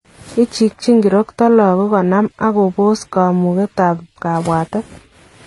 Ichikyin kirokto lakook konaam ak kopoos kamugetab kabwatet